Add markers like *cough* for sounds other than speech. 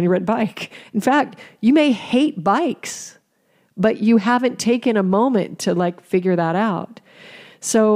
red bike. *laughs* In fact, you may hate bikes, but you haven't taken a moment to like figure that out. So